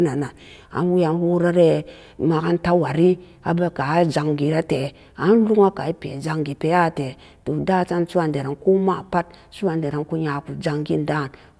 nan a newariwobu wori mu'an nan an moo'an e makantta wari e bee ka jangen tee loog a ka pee a jang'en gee a tee an loog e ka jang'en gee a tee gee pee a tee dem dasam su'uandaran ko maa pat su'uandaran ku. Nya ku jang'en da'an